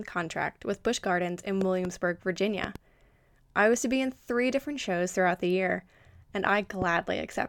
contract with Busch Gardens in Williamsburg, Virginia. I was to be in three different shows throughout the year, and I gladly accepted.